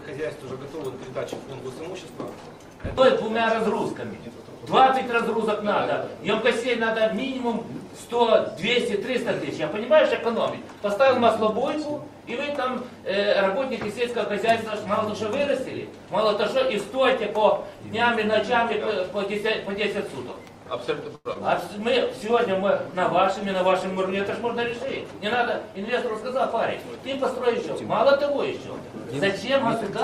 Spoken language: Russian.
хозяйств уже готовы на передачу в фонд госимущества. Это... Двумя разгрузками. 20 разгрузок надо. Емкостей надо минимум 100, 200, 300 тысяч. Я понимаю, что экономить. Поставил маслобойку, и вы там э, работники сельского хозяйства мало что вырастили, мало то что и стойте по днями, ночами, по, по, 10, по 10 суток. Абсолютно правильно. А мы, сегодня мы на вашем и на вашем уровне, это же можно решить. Не надо инвестору сказать, парень, ты построй еще, мало того еще. Зачем государство,